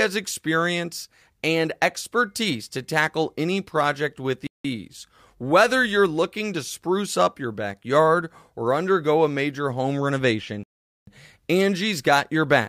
has experience and expertise to tackle any project with ease. Whether you're looking to spruce up your backyard or undergo a major home renovation, Angie's got your back.